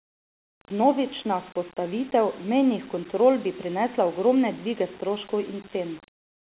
Vnovična vzpostavitev mejnih kontrol bi prinesla ogromne dvige stroškov in cen.